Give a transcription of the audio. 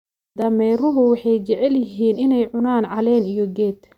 Dameeruhu waxay jecel yihiin inay cunaan caleen iyo geed.